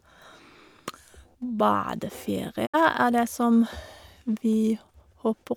Badeferie er det som vi håper